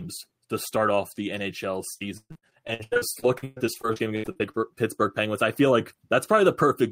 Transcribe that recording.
to start off the NHL season. And just looking at this first game against the Pittsburgh Penguins, I feel like that's probably the perfect